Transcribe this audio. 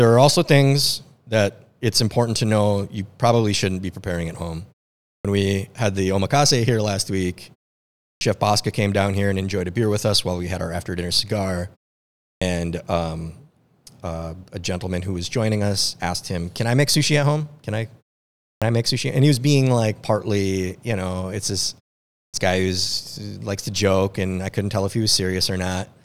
there are also things that it's important to know you probably shouldn't be preparing at home when we had the omakase here last week, Chef Bosca came down here and enjoyed a beer with us while we had our after dinner cigar. And um, uh, a gentleman who was joining us asked him, "Can I make sushi at home? Can I, can I make sushi?" And he was being like partly, you know, it's this this guy who uh, likes to joke, and I couldn't tell if he was serious or not.